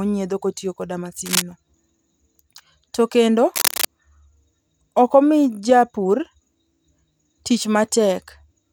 monyiedho kotiyo koda masinno. To kendo ok omi japur tich matek,